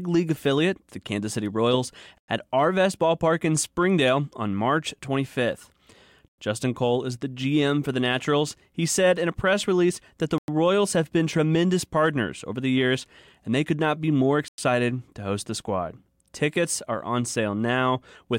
league affiliate, the Kansas City Royals, at Arvest Ballpark in Springdale on March 25th. Justin Cole is the GM for the Naturals. He said in a press release that the Royals have been tremendous partners over the years, and they could not be more excited to host the squad. Tickets are on sale now, with